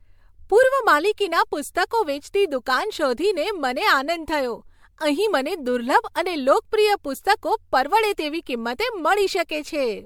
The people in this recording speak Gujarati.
પૂર્વ માલિકીના પુસ્તકો વેચતી દુકાન શોધીને મને આનંદ થયો. અહીં મને દુર્લભ અને લોકપ્રિય પુસ્તકો પરવડે તેવી કિંમતે મળી શકે છે.